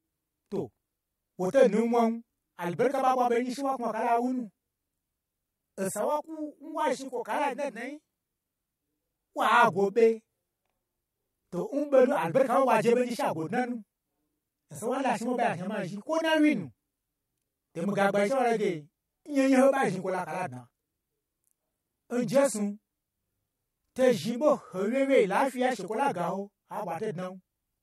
To, woto nun mwan, ana berika nɓa ɓwa ɓe ngye she wa knwa kala n wunu, osa n wa kwun wa zhni kwon kalai dnadnayi, wa gwoɓe, to n ɓonu anabarika n ɓaje ɓen gye sha gwo dnau. Osa n wala shnama, ho ɓa gye ashnama zhi, kw n nawyi nu, to miga gbnagyi shaura loge, n nya ho nyako yi n ho ɓa zhni kwo lakala dna, njesnu, to zhni ɓon ho wye wyei n lafyiyai n shekwoyi la gaho ha ɓwato dnan,